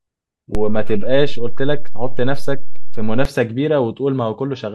وما تبقاش قلت لك تحط نفسك في منافسة كبيرة وتقول ما هو كله شغال